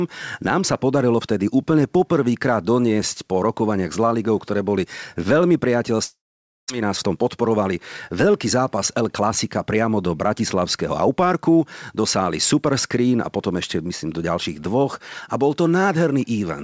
Nám sa podarilo vtedy úplne poprvýkrát doniesť po rokovaniach s Laligou, ktoré boli veľmi priateľské, veľmi nás v tom podporovali. Veľký zápas El Klasika priamo do Bratislavského auparku, do sály Super Screen a potom ešte myslím do ďalších dvoch. A bol to nádherný event.